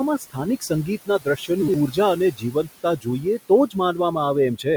સ્થાનિક સંગીતના દૃશ્યની ઊર્જા અને જીવંતતા જોઈએ તો જ માનવામાં આવે એમ છે.